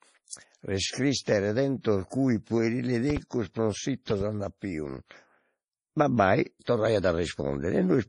es Criste redento cui puerili, babbai torraiat a risponder e nois